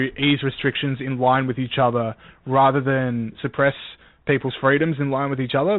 ease restrictions in line with each other rather than suppress people's freedoms in line with each other.